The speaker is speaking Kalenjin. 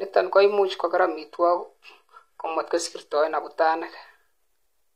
niton koimuch koger omitwogik komot kosirtoen abutanik